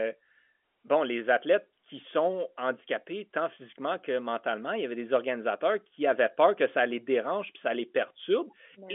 bon, les athlètes qui sont handicapés, tant physiquement que mentalement, il y avait des organisateurs qui avaient peur que ça les dérange, puis ça les perturbe.